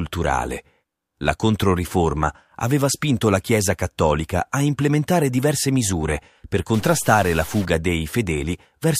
culturale. La Controriforma aveva spinto la Chiesa cattolica a implementare diverse misure per contrastare la fuga dei fedeli verso